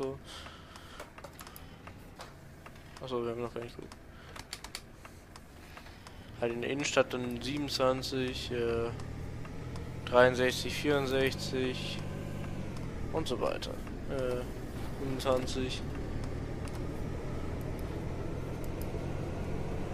so. Achso, wir haben noch gar nicht gut. Halt in der Innenstadt dann 27, äh, 63, 64 und so weiter. Äh, 25.